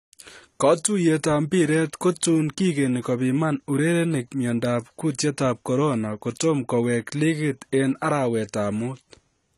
Kotuiyet ab mpiret kotun kigeni kopiman urerenik miondab kutietab Korona kotomo kowek ligit en arawet ab Mut